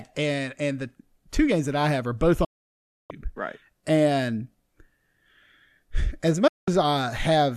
And and the two games that I have are both right? And as much as I have